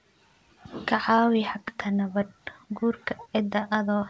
Ka caawi xakameynta nabaadguurka ciidda adoo